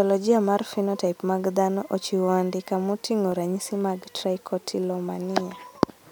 Ontologia mar phenotype mag dhano ochiwo andika moting`o ranyisi mag Trichotillomania..